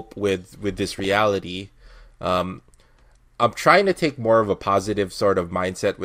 with with this reality um, i'm trying to take more of a positive sort of mindset